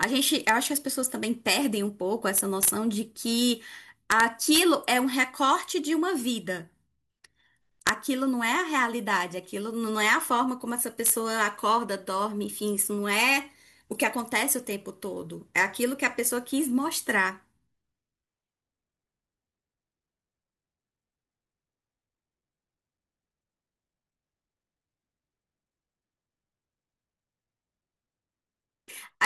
a gente, eu acho que as pessoas também perdem um pouco essa noção de que aquilo é um recorte de uma vida. aquilo não é a realidade, aquilo não é a forma como essa pessoa acorda, dorme, enfim, isso não é o que acontece o tempo todo. É aquilo que a pessoa quis mostrar. Ah,